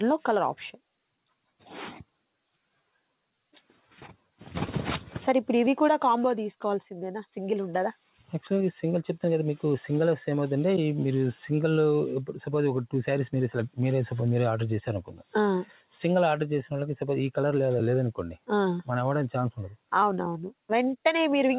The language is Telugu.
కలర్ ఆప్షన్ సరే ఇప్పుడు ఇవి కూడా కాంబో తీసుకోవాల్సిందేనా సింగిల్ ఉండదా యాక్చువల్గా సింగిల్ చెప్తాను కదా మీకు సింగిల్ వస్తే ఏమవుతుందంటే మీరు సింగిల్ ఇప్పుడు సపోజ్ ఒక టూ శారీస్ మీరే సెలెక్ట్ మీరే సపోజ్ మీరే ఆర్డర్ చేశారు అనుకుందాం సింగిల్ ఆర్డర్ చేసిన వాళ్ళకి సపోజ్ ఈ కలర్ లేదా లేదనుకోండి మనం అవ్వడానికి ఛాన్స్ ఉండదు అవునవును వెంటనే మీరు